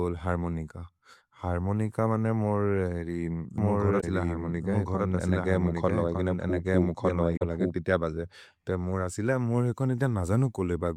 होल् harmonica. Harmonica मने मोर् हेरि, मोर् घोरत सिल हर्मोनिच।